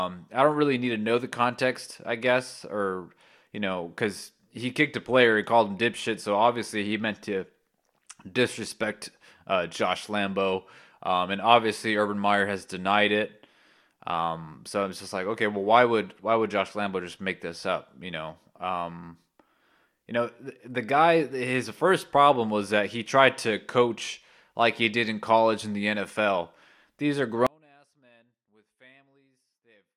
um, I don't really need to know the context, I guess, or you know, because he kicked a player, he called him dipshit, so obviously he meant to disrespect uh, Josh Lambo, um, and obviously Urban Meyer has denied it. Um, so it's just like, okay, well, why would why would Josh Lambo just make this up? You know, um, you know, the, the guy, his first problem was that he tried to coach like you did in college in the NFL. These are grown